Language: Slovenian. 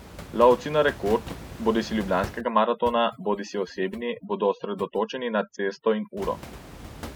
Lovci na rekord, bodisi ljubljanskega maratona bodisi osebni, bodo osredotočeni na cesto in uro.